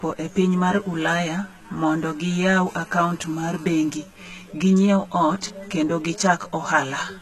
e piny Ulaya mondo giyaw akaunt mar bengi, ginyiew ot kendo gichak ohala.”